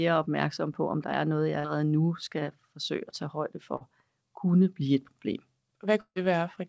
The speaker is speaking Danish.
opmærksom på, om der er noget, jeg allerede nu skal forsøge at tage højde for, kunne blive et problem. Hvad det være for